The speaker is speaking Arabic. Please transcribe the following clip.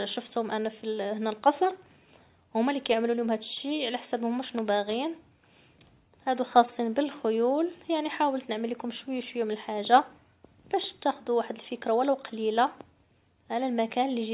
شفتهم انا في هنا القصر هما اللي كيعملوا لهم هذا الشيء على حسب هما شنو باغيين هادو خاصين بالخيول يعني حاولت نعمل لكم شويه شويه من الحاجه باش تاخذوا واحد الفكره ولو قليله على المكان اللي